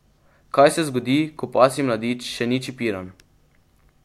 Kaj se zgodi, ko pasji mladič še ni čipiran?